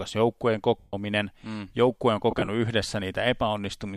joukkueen kokoaminen, mm. joukkue on kokenut yhdessä niitä epäonnistumisia